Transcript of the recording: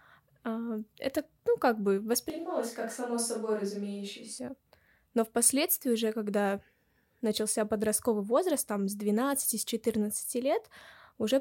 А, это, ну, как бы воспринималось как само собой разумеющееся. Но впоследствии уже, когда начался подростковый возраст, там с 12, с 14 лет, уже